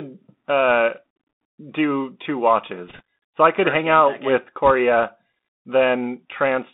uh, do two watches. So I could First hang out second. with Coria, then trance